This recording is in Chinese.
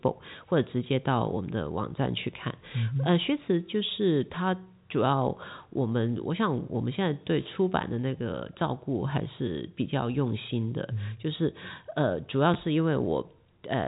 或者直接到我们的网站去看。呃，薛慈就是他，主要我们我想我们现在对出版的那个照顾还是比较用心的，就是呃，主要是因为我呃。